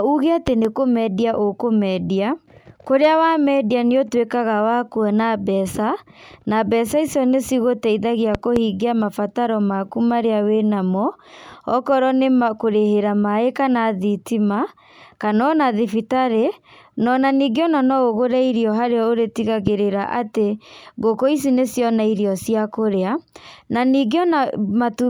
ũge atĩ nĩkũmendia ũkũmendia, kũrĩa wamendia nĩũtuĩkaga wakuona mbeca, na mbeca icio nĩcigũteithagia kũhingia mabataro maku marĩa wĩnamo, okorwo nĩma kũrĩhĩra maĩ kana thitima, kana ona thibitarĩ, na ona ningĩ no ũgũre irio harĩa ũrĩtigagĩrĩra atĩ ngũkũ ici nĩciona irio ciakũrĩa, na ningĩ ona matumbĩ